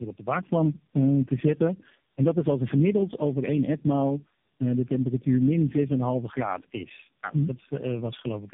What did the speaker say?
weer op de waakvlam eh, te zetten. En dat is als er gemiddeld over één etmaal eh, de temperatuur min 6,5 graad is. Nou, hm. dat was geloof ik